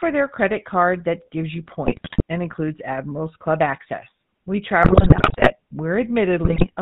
for their credit card that gives you points and includes Admirals Club access we travel enough that we're admittedly a